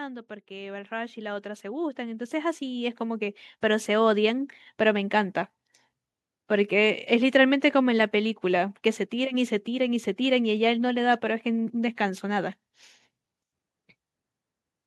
porque Balraj y la otra se gustan, entonces así es como que, pero se odian, pero me encanta. Porque es literalmente como en la película, que se tiran y se tiran y se tiran y ella él no le da, pero es que un descanso, nada.